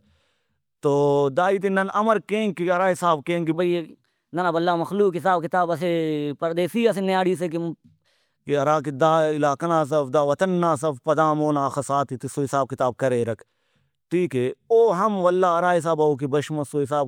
تو دا ہیتے نن امر کین کہ ہرا حساب کین کہ بھئی ننا بھلا مخلوق حساب کتابسے پردیسی اسہ نیاڑی سے کہ ہراکہ دا علاقہ ناس اف دا وطن ناس اف پدا ہم اونا ہخہ ساتھ ئے تسر حساب کتاب کریرک۔ ٹھیک اے او ہم ولا ہرا حسابا اوکہ بش مسو حساب